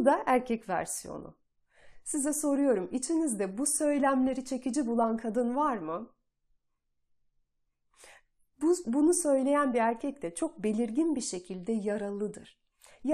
da erkek versiyonu. Size soruyorum, içinizde bu söylemleri çekici bulan kadın var mı? bunu söyleyen bir erkek de çok belirgin bir şekilde yaralıdır. Ya